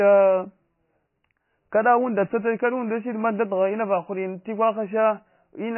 umla kanta usuka tsakya kada unda shilma thethgha inova hudive tikwa hasha inech